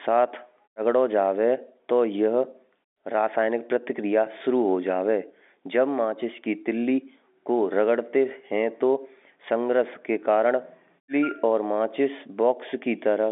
साथ रगड़ा जावे तो यह रासायनिक प्रतिक्रिया शुरू हो जावे। जब माचिस की तिल्ली को रगड़ते हैं तो संगरास के कारण प्रे और माचिस बॉक्स की तरह